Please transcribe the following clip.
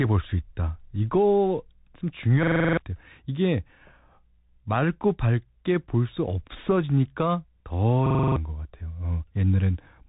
볼 수 있다. 이거 좀 중요한 같아요. 이게 맑고 밝게 볼 수 없어지니까 더 것 같아요. 어, 옛날엔